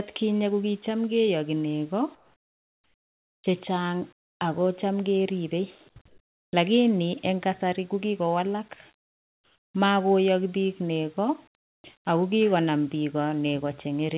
at kinye ko kitam kiyogi nego chechang', ago cham keripen . Lakini en kasari ko kigowalak. Mogoyogi piik nego, ako kigonam piik nego cheng'ering.